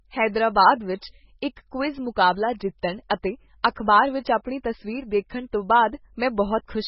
ਹੈਦਰਾਬਾਦ ਵਿੱਚ ਇੱਕ ਕੁਇਜ਼ ਮੁਕਾਬਲਾ ਜਿੱਤਣ ਅਤੇ ਅਖ਼ਬਾਰ ਵਿੱਚ ਆਪਣੀ ਤਸਵੀਰ ਦੇਖਣ ਤੋਂ ਬਾਅਦ ਮੈਂ ਬਹੁਤ ਖੁਸ਼